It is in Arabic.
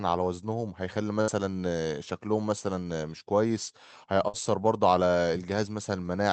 على وزنهم هيخلي مثلا آه، شكلهم مثلا آه، مش كويس هيأثر برضه على الجهاز مثلا المناعي